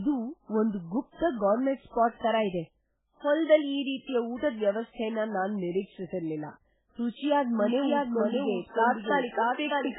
ಇದು ಒಂದ್ ಗುಪ್ತ ಗೌರ್ಮೆಟ್ ಸ್ಪಾಟ್ ತರ ಇದೆ !ಹೊಲ್ದಲ್ ಈ ರೀತಿಯ ಊಟದ್ ವ್ಯವಸ್ಥೆನ್ ನಾನ್ ನಿರೀಕ್ಷಿಸಿರ್ಲಿಲ್ಲ - ರುಚಿಯಾದ್ ಮನೆ ಊಟ್ದೊಂದಿಗೆ ತಾತ್ಕಾಲಿಕ ಪಿಕ್ನಿಕ್